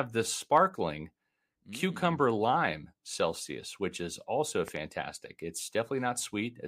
this sparkling Mm. Cucumber lime Celsius, which is also fantastic. It's definitely not sweet.